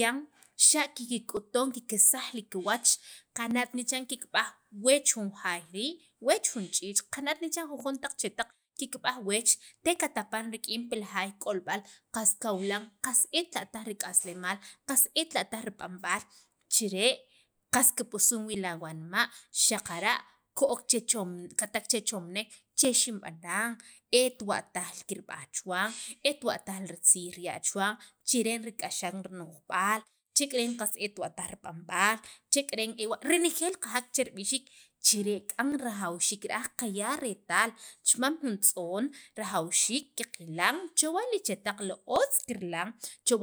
xa' kik'uton kikesaj li kiwach qana'tni chiran weech jun jaay rii', weech jun ch'iich' qana't ni chan che jujon taq chetaq kikb'aj weech pil jaay k'olb'al qas qawilan qas etla' taj rik'aslemaal qas etla' taj rib'anb'al chire' qs kib'usun wii' lawanma' xaqara' ko'k chechomnek katak che chomnek che xinb'anan et wa' taj kirb'aj chuwan, etwa' taj ritziij riya' chuwan cheren xirik'axan rino'jb'al chek'eren et wa taj rib'anb'al chek'eren ewa' renejeel kajak che rib'ixiik chire' k'an rajawxiik qaya' retaal chipaam jun tz'oon rajawxiik qaqirilan chewa' li chetaq otz kirilan, chewa'